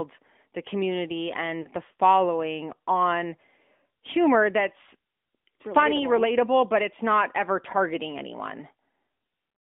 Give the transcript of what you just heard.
the community and the following on humor that's relatable. funny, relatable, but it's not ever targeting anyone.